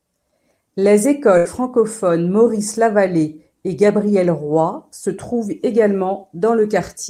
Les écoles francophones Maurice-Lavallée et Gabrielle-Roy se trouvent également dans le quartier.